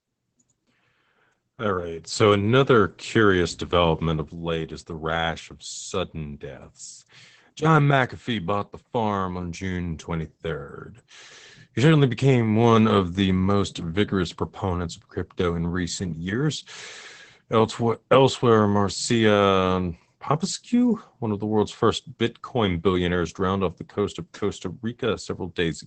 All right. So another curious development of late is the rash of sudden deaths. John McAfee bought the farm on June 23rd. He certainly became one of the most vigorous proponents of crypto in recent years. Elsewhere, elsewhere Mircea Popescu, one of the world's first Bitcoin billionaires, drowned off the coast of Costa Rica several days